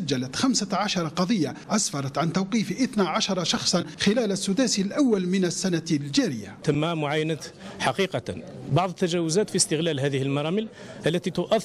سجلت 15 قضية أسفرت عن توقيف 12 شخصا خلال السداس الأول من السنة الجارية تم معاينة حقيقة بعض التجاوزات في استغلال هذه المرامل التي تؤثر